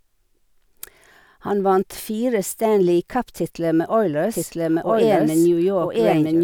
Han vant fire Stanley Cup-titler med Oilers, og en med New York Rangers.